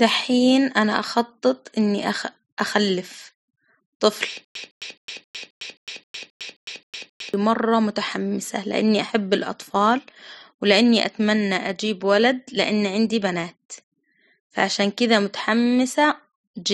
دحين أنا أخطط إني أخ أخلف طفل، مرة متحمسة لإني أحب الأطفال، ولإني أتمنى أجيب ولد، لإن عندي بنات، فعشان كذا متحمسة